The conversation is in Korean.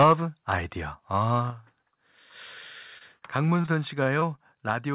Love Idea. 아. 강문선 씨가요. 라디오를